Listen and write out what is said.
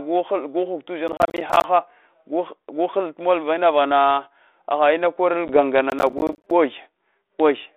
gu hal gu host uzhin ha mihaha guhal nwl ina vaghana koral gangana mbi ghyata mbogh mbogh